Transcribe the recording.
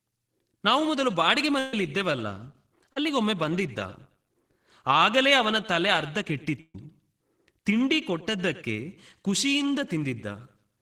ನಾವು ಮೊದಲು ಬಾಡಿಗೆ ಮನೆಯಲ್ಲಿದ್ದೇವಲ್ಲ ಅಲ್ಲಿಗೊಮ್ಮೆ ಬಂದಿದ್ದ ಆಗಲೇ ಅವನ ತಲೆ ಅರ್ಧ ಕೆಟ್ಟಿತ್ತು ತಿಂಡಿ ಕೊಟ್ಟದ್ದಕ್ಕೆ ಖುಷಿಯಿಂದ ತಿಂದಿದ್ದ